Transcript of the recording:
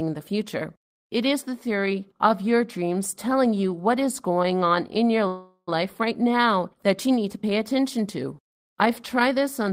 the future. It is the theory of your dreams telling you what is going on in your life right now that you need to pay attention to. I've tried this on